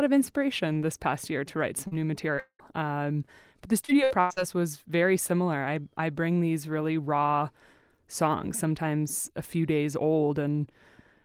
of inspiration this past year to write some new material. Um, but the studio process was very similar. I, I bring these really raw songs, sometimes a few days old, and